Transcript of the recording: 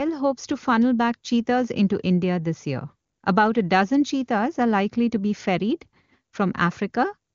hopes to funnel back cheetahs into India this year. About a dozen cheetahs are likely to be ferried from Africa